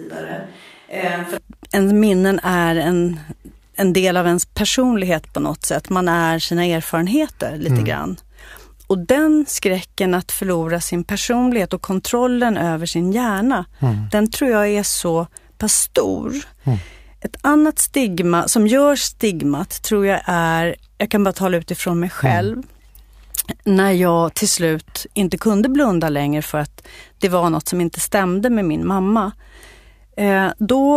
vidare. Eh, för att ens minnen är en, en del av ens personlighet på något sätt. Man är sina erfarenheter lite mm. grann. Och den skräcken att förlora sin personlighet och kontrollen över sin hjärna, mm. den tror jag är så pass stor. Mm. Ett annat stigma som gör stigmat tror jag är, jag kan bara tala utifrån mig mm. själv, mm. när jag till slut inte kunde blunda längre för att det var något som inte stämde med min mamma. Eh, då,